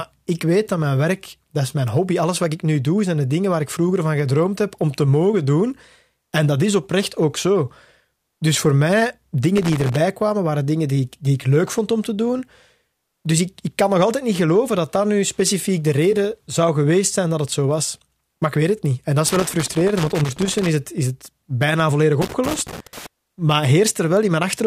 ik weet dat mijn werk, dat is mijn hobby. Alles wat ik nu doe, zijn de dingen waar ik vroeger van gedroomd heb om te mogen doen. En dat is oprecht ook zo. Dus voor mij, dingen die erbij kwamen, waren dingen die ik, die ik leuk vond om te doen. Dus ik, ik kan nog altijd niet geloven dat dat nu specifiek de reden zou geweest zijn dat het zo was. Maar ik weet het niet. En dat is wel het frustrerende, want ondertussen is het, is het bijna volledig opgelost. Maar heerst er wel in mijn achterhoofd